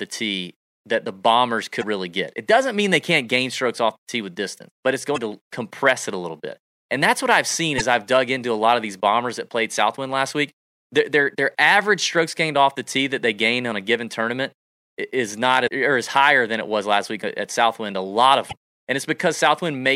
the tee that the bombers could really get. It doesn't mean they can't gain strokes off the tee with distance, but it's going to compress it a little bit. And that's what I've seen as I've dug into a lot of these bombers that played Southwind last week. Their, their, their average strokes gained off the tee that they gain on a given tournament is not or is higher than it was last week uh, at Southwind, a lot of And it's because Southwind